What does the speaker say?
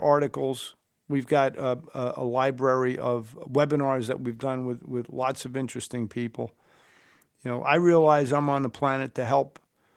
articles. We've got a, a library of webinars that we've done with, with lots of interesting people. You know, I realize I'm on the planet to help